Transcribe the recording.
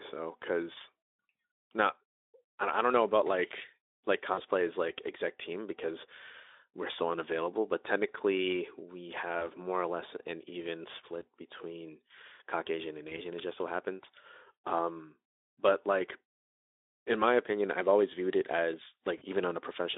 so because now I don't know about like like cosplay is like exec team because we're so unavailable, but technically we have more or less an even split between Caucasian and Asian. It just so happens. Um, but like, in my opinion, I've always viewed it as like, even on a professional